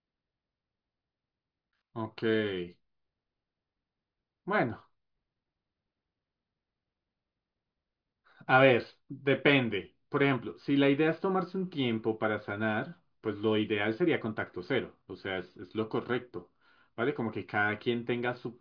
Ok. Bueno. A ver, depende. Por ejemplo, si la idea es tomarse un tiempo para sanar, pues lo ideal sería contacto cero. O sea, es, es lo correcto. ¿Vale? Como que cada quien tenga su